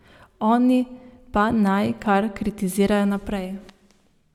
Oni pa naj kar kritizirajo naprej.